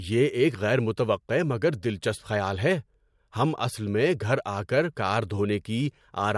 یہ ایک غیر متوقع مگر دلچسپ خیال ہے! ہم اصل میں گھر آ کر کار دھونے کی